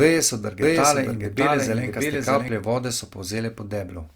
Veje so drgetale in debele zelenkaste kaplje vode so polzele po deblu.